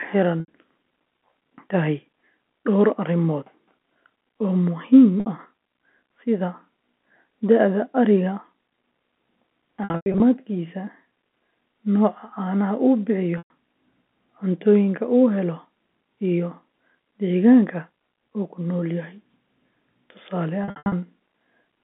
xiran tahay dhowr arrimood oo muhiim ah, sida da'da ariga, caafimaadkiisa, nooca caanaha uu bixiyo, cuntooyinka uu helo, iyo deegaanka uu ku nool yahay. Tusaale ahaan,